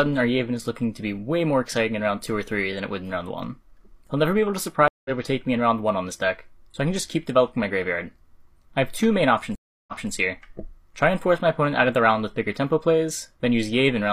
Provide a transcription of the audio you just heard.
sudden, our Yaevinn is looking to be way more exciting in round 2 or 3 than it would in round 1. He'll never be able to surprise overtake me in round 1 on this deck, so I can just keep developing my graveyard. I have two main options here. Try and force my opponent out of the round with bigger tempo plays, then use Yave in round